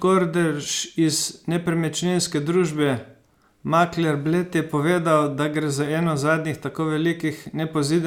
Kordež iz nepremičninske družbe Makler Bled je povedal, da gre za eno zadnjih tako velikih nepozidanih